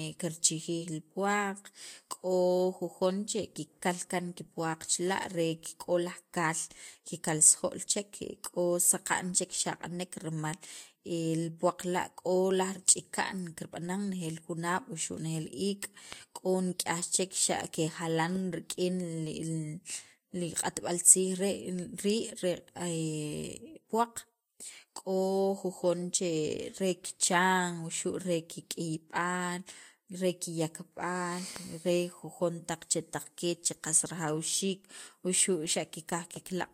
kirchijij li puwaq k'o jujon kikal kaan kipuwaq chila' re k'o laj kaal kiqalsajol chek k'o saqa'n chek xaq'anek rimal li puwaq la' k'o laj chiqa'n kirb'anan nejeel junaab' wuxu' nejeel iik' k'o nik'yaj che xa' kejalan rik'in li q'atb'al tziij re' rii' re puwaq k'o jujon che re kichan, wuxu' re kek'iyb'al re kiyakb'al re jujon chetaq keech che qas rajawxiik wuxu' xa' kikaj kiklaq'